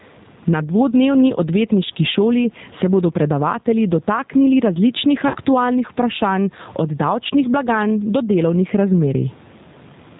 Na dvodnevni odvetniški šoli se bodo predavatelji dotaknili različnih aktualnih vprašanj, od davčnih blagajn do delovnih razmerij.